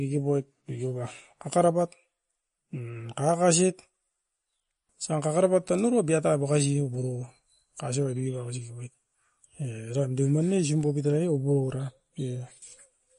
kikipoit kakara pat mm kaka kasit, osan kakaripat tan uru biata bakasi upuru kasi oriba osipoit e eran deuman ne usim bopit era e oupio ora. E